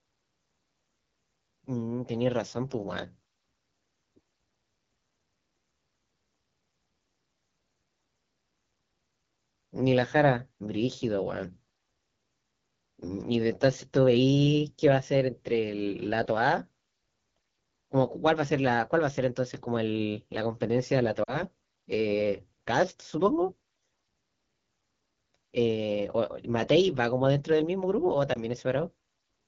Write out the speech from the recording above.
mm, tenías razón, pues, weón. Ni la Jara, brígido, weón. Mm, Y de- entonces tú veís qué va a ser entre el, la TOA, como cu- cuál va a ser la, cuál va a ser entonces como el, la competencia de la TOA, eh, Cast, supongo, eh, o o Matei va como dentro del mismo grupo o también es separado.